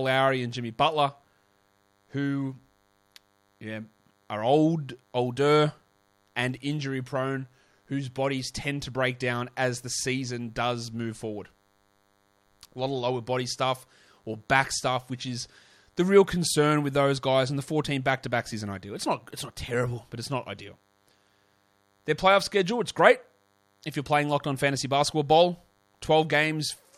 Lowry and Jimmy Butler, who, yeah, are old, older, and injury prone, whose bodies tend to break down as the season does move forward. A lot of lower body stuff or back stuff, which is the real concern with those guys. And the 14 back to backs isn't ideal. It's not. It's not terrible, but it's not ideal. Their playoff schedule, it's great if you're playing Locked On Fantasy Basketball Bowl, 12 games